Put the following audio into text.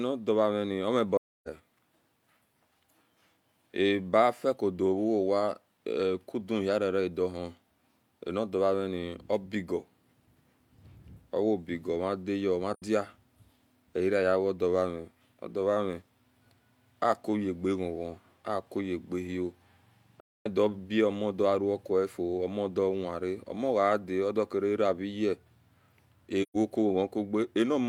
abafiku domuu uwowa udimuhi edohn niduva minio bega owobiga omidiyo yomadia oi roaye weudu yeami acoyega ghon ghon acoyegehio anidubae omodua ruwecufi omodinra omogadi odukadiaca reye ewoko ghon ghon kuga